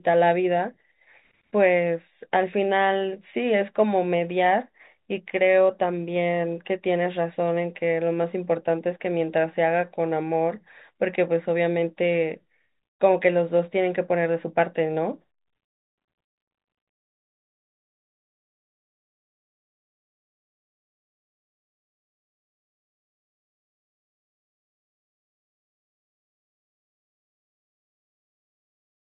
la vida pues al final sí, es como mediar y creo también que tienes razón en que lo más importante es que mientras se haga con amor, porque pues obviamente como que los dos tienen que poner de su parte, ¿no?